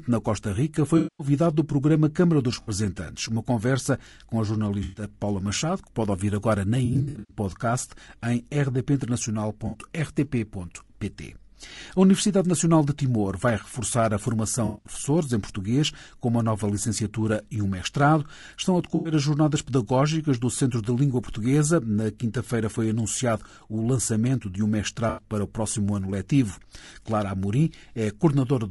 na Costa Rica foi convidado do programa Câmara dos Representantes. Uma conversa com a jornalista Paula Machado, que pode ouvir agora na íntegra em podcast em rdpinternacional.rtp.pt. A Universidade Nacional de Timor vai reforçar a formação de professores em português com uma nova licenciatura e um mestrado. Estão a decorrer as jornadas pedagógicas do Centro de Língua Portuguesa. Na quinta-feira foi anunciado o lançamento de um mestrado para o próximo ano letivo. Clara Amorim é coordenadora do